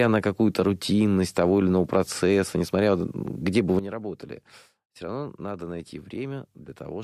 на какую-то рутинность того или иного процесса, несмотря где бы вы ни работали, все равно надо найти время для того,